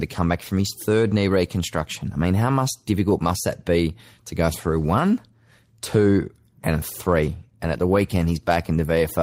to come back from his third knee reconstruction. I mean, how much difficult must that be to go through one, two, and three? And at the weekend, he's back in the VFL